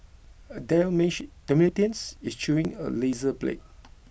a Dalmatian is chewing a razor blade